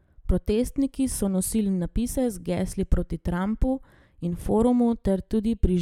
Protestniki so nosili napise z gesli proti Trumpu in forumu ter tudi